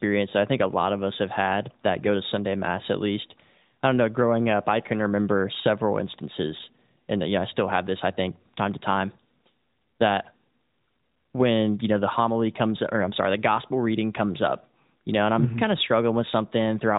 experience I think a lot of us have had that go to Sunday Mass at least. I don't know, growing up, I can remember several instances, and you know, I still have this, I think, time to time, that when, you know, the homily comes, or I'm sorry, the gospel reading comes up, you know, and I'm mm-hmm. kind of struggling with something throughout